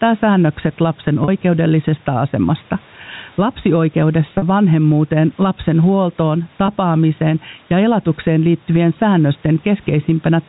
säännökset lapsen oikeudellisesta asemasta. Lapsioikeudessa vanhemmuuteen, lapsen huoltoon, tapaamiseen ja elatukseen liittyvien säännösten keskeisimpänä